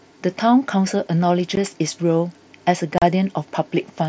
the Town Council acknowledges its role as a guardian of public